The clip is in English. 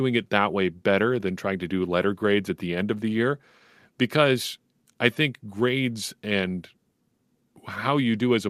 doing it that way better than trying to do letter grades at the end of the year because I think grades and how you do as a